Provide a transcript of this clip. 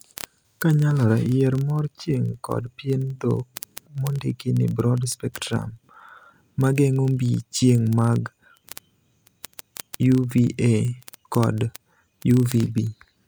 Ka nyalore, yier mor chieng kod pien dhok mondiki ni 'broad spectrum' (mageng'o mbii chieng mag 'UVA' kod 'UVB'.